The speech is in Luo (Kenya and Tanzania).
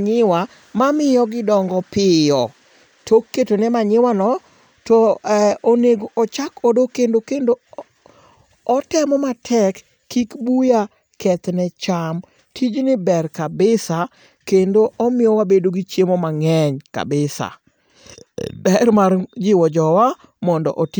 manyiwa mamiyo gidongo piyo. Tok ketone manyiwa no, to onego ochak odo kendo kendo otemo matek kik buya kethne cham. Tijni ber kabisa kendo omiyowa wabedo gi chiemo mang'eny kabisa. En hero mar jiwo jowa mondo otim